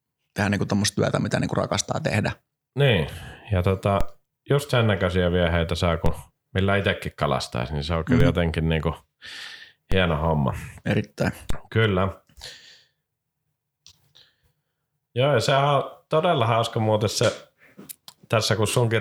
tehdä niinku tuommoista työtä, mitä niinku rakastaa tehdä. Niin, ja tota, just sen näköisiä vieheitä saa, kun millä itsekin kalastaisi, niin se on kyllä mm jotenkin niinku hieno homma. Erittäin. Kyllä. Joo, ja sehän on todella hauska muuten se, tässä kun sunkin